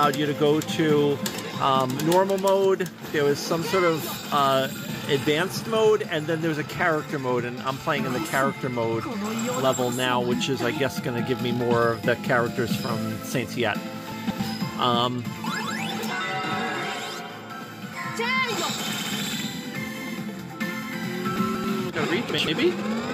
allowed you to go to um, normal mode. There was some sort of uh, advanced mode, and then there's a character mode, and I'm playing in the character mode level now, which is, I guess, going to give me more of the characters from Saint Seiya. Um, reach, maybe?